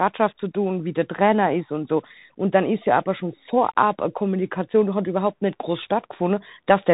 Kameradschaft zu tun, wie der Trainer ist und so. Und dann ist ja aber schon vorab eine Kommunikation, hat überhaupt nicht groß stattgefunden, dass der